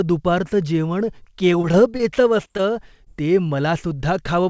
दुपारचं जेवण केवढं बेचव असतं, ते मलासुद्धा खाववत